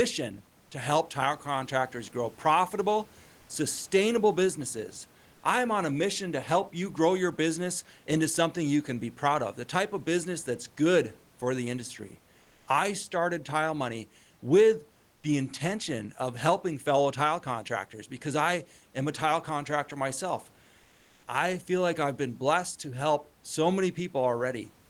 mission to help tire contractors grow profitable, sustainable businesses. I am on a mission to help you grow your business into something you can be proud of, the type of business that's good for the industry. I started Tile Money with the intention of helping fellow tile contractors because I am a tile contractor myself. I feel like I've been blessed to help so many people already